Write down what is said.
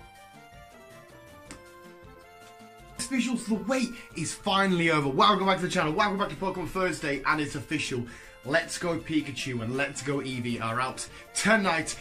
Visuals, the wait is finally over. Welcome back to the channel. Welcome back to Pokemon Thursday, and it's official. Let's Go Pikachu and Let's Go Eevee are out tonight